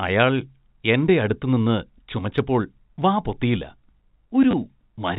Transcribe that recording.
അയാള്‍ എന്റെയടുത്ത് നിന്ന് ചുമച്ചപ്പോള്‍ വാ പൊത്തിയില്ല. ഒരു